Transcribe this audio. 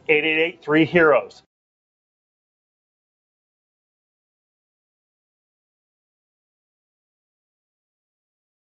888 3 HEROES.